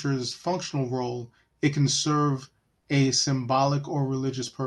functional role, it can serve a symbolic or religious